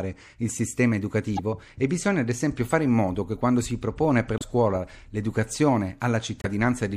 il sistema educativo e bisogna ad esempio fare in modo che quando si propone per scuola l'educazione alla cittadinanza